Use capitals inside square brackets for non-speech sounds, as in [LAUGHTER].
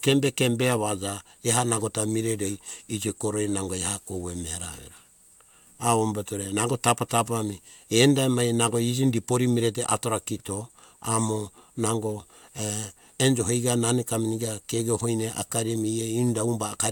kembe - kembe awo aja. eha nangota mireri ai ijikoroi eha kouve mera, avombotore nango tapa - tapa ami enda emai nango iji dipori mireti atora kito amo nango [HESITATION] enjo hoika nameni kameni ka tefo keke hoine akarimi, inda humba akari